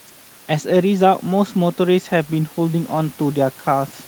as a result most motorists have been holding on to their cars